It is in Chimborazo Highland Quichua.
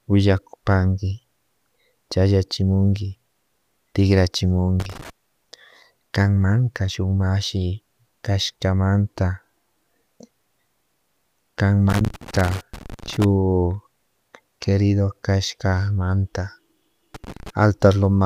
willakupanki chayachibunki tikrachibunki kanmanka shuk mashi kashkamanta kan manta shuk queridi kashka manta altar